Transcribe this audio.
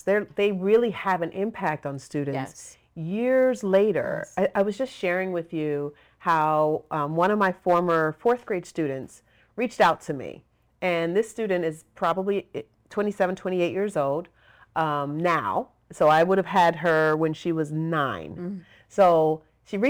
Yeah. They they really have an impact on students. Yes. Years later, yes. I, I, was just sharing with you how um, one of my former fourth grade students reached out to me. And this student is probably eh, 27, 28 years old um, now so I would have had her when she was 9 mm-hmm. So she